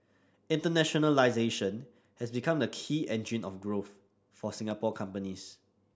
internationalisation has become the key engine of growth for Singapore companies